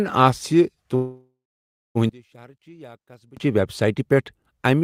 آسہِ تُہنٛدِ شَہرٕچہِ یا قصبٕچہِ ویب سائٹہٕ پٮ۪ٹھ اَمہِ